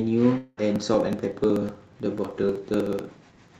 menu and salt and pepper the bottle the